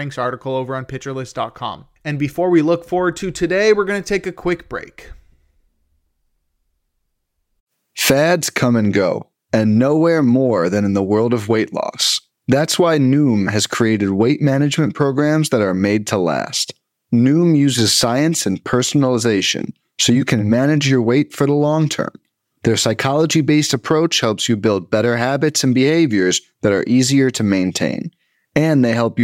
ranks article over on pitcherlist.com. Sports.com. And before we look forward to today, we're going to take a quick break. Fads come and go, and nowhere more than in the world of weight loss. That's why Noom has created weight management programs that are made to last. Noom uses science and personalization so you can manage your weight for the long term. Their psychology based approach helps you build better habits and behaviors that are easier to maintain and they help